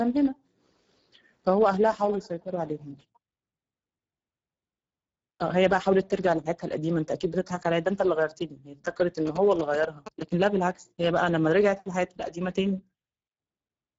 لهنا فهو اهلها حاولوا يسيطروا عليهم اه هي بقى حاولت ترجع لحياتها القديمه انت اكيد بتضحك عليا ده انت اللي غيرتني هي افتكرت ان هو اللي غيرها لكن لا بالعكس هي بقى لما رجعت لحياتها القديمه تاني